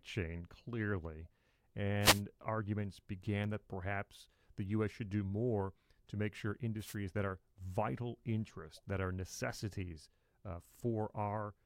chain, clearly. And arguments began that perhaps the U.S. should do more to make sure industries that are vital interests, that are necessities uh, for our